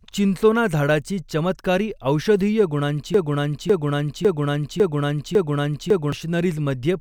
cinchona झाडाची चमत्कारी औषधीय गुणांची मिशनरीज मधे